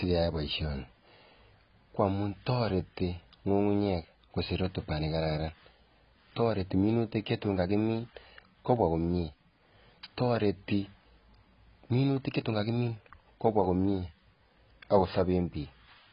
sikeyai boisiioni ko amun toreti ng'ung'unyek kosich rotuba ne kararan. Toreti minutik ye tun kagimin kobwa komie. Toreti minutik yetun kagimin kobwa komie ak kosoben biik.